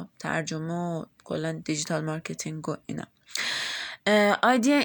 ترجمه و کلا دیجیتال مارکتینگ و اینا آیدی